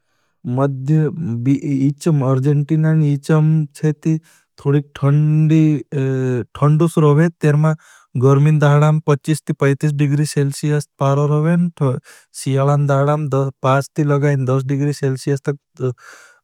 मद्य इचम अर्जेंटिनान इचम से थी थोड़ूक ठंडूस रोवे। तेरमा गर्मीन दाहडाम पचीस से पैतीस डिग्री सेल्सियस पारो रोवे, सियलान दाहडाम पाच दस डिग्री सेल्सियस तक